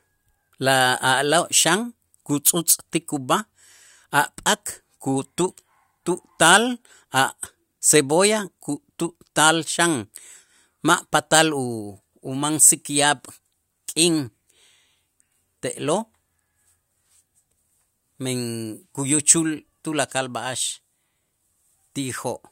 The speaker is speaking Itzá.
la a'lo' xan kutz'utztik ub'aj a' p'ak, kutu' tu'tal a' cebolla kutu'tal xan ma' patal u- umansik yaab' k'in te'lo', men kuyuchul tulakal b'a'ax ti'ijoo'.